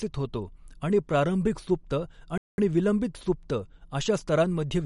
होतो आणि प्रारंभिक सुप्त आणि विलंबित सुप्त अशा स्तरांमध्ये